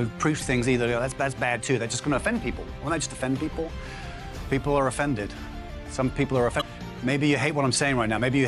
know, preach things either. that's, that's bad too. That's just going to offend people. Won't that just offend people? People are offended. Some people are offended. maybe you hate what I'm saying right now. Maybe you